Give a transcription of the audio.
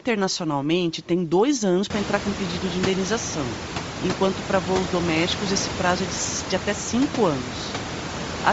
internacionalmente tem dois anos para entrar com pedido de indenização, enquanto para voos domésticos esse prazo é de, de até cinco anos.